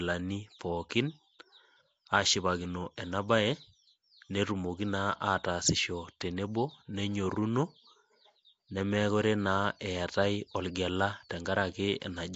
pookin, ashipakino enabae, netumoki naa ataasisho tenebo, nenyorruno, nemekure naa eetae olgela tenkaraki enajo